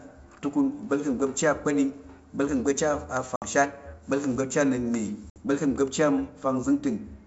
atukun, ìgbá̱l pa̱̱ izəng kuugba̱pchi kpa̱ɗing, ìgbá̱l ku̱ izəng ku ugba̱pchi afangshat. ìgbá̱l ku izəng ku ugba̱pchi anna̱nə, ìgbá̱l ku izəng ku ugba̱pchi afangzəntəng,